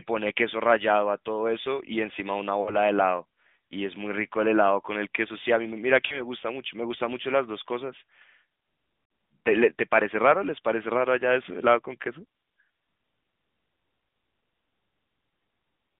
pone queso rallado a todo eso y encima una bola de helado. Y es muy rico el helado con el queso. Sí, a mí me- mira que gusta mucho, me gustan mucho las dos cosas. ¿Te, le- te parece raro? ¿Les parece raro allá eso, helado con queso?